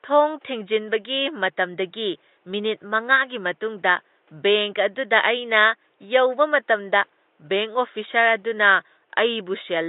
ꯊꯣꯡ ꯊꯤꯡꯖꯤꯟꯕꯒꯤ ꯃꯇꯝꯗꯒꯤ ꯃꯤꯅꯤꯠ ꯃꯉꯥꯒꯤ ꯃꯇꯨꯡꯗ ꯕꯦꯡꯛ ꯑꯗꯨꯗ ꯑꯩꯅ ꯌꯧꯕ ꯃꯇꯝꯗ ꯕꯦꯡꯛ ꯑꯣꯐꯤꯁꯔ ꯑꯗꯨꯅ ꯑꯩꯕꯨ ꯁꯦꯜ